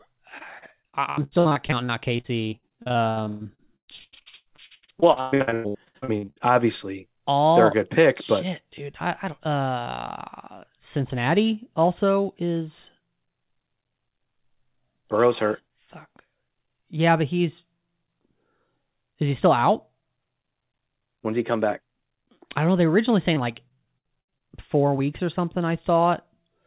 I'm still not counting out KC. Um, well, I mean, I don't. I mean, obviously, all they're a good pick, but shit, dude, I, I don't. Uh, Cincinnati also is. Burrow's hurt. Fuck. Yeah, but he's. Is he still out? When's he come back? I don't know. They were originally saying like four weeks or something. I thought